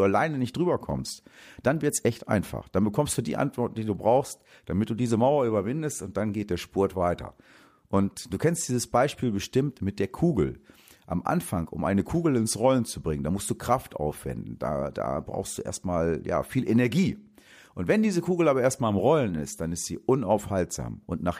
alleine nicht drüber kommst, dann wird's echt einfach. Dann bekommst du die Antworten, die du brauchst, damit du diese Mauer überwindest und dann geht der Spurt weiter. Und du kennst dieses Beispiel bestimmt mit der Kugel am Anfang, um eine Kugel ins Rollen zu bringen, da musst du Kraft aufwenden. Da, da brauchst du erstmal ja, viel Energie. Und wenn diese Kugel aber erstmal am Rollen ist, dann ist sie unaufhaltsam. Und nach